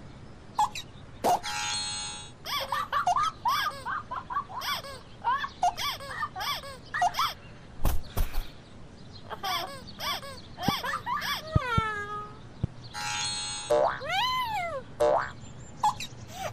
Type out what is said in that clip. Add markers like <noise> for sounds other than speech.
Oh. <laughs>